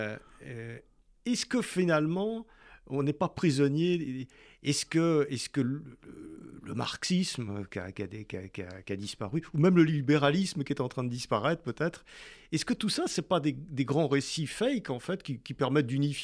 est-ce que finalement on n'est pas prisonnier. Est-ce que, est que le, marxisme qui a, disparu, ou même le libéralisme qui est en train de disparaître peut-être, est-ce que tout ça, c'est pas des, grands récits fake en fait qui, permettent d'unifier